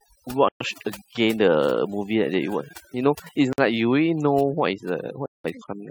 watch again the movie that that you watch you know it's like you already know what is the what is coming out